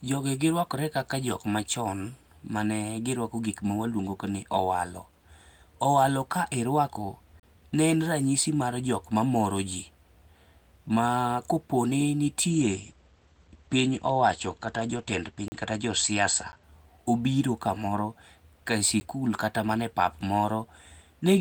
Jogi giruakore kaka jok machon mane giruako gik mawaluongo ni owalo. Owalo ka iruako, ne en ranyisi mar jok mamoro ji. Ma koponi nitie piny owacho kata jotend piny kata josiasa obiro kamoro ka sikul kata mana e pap moro negi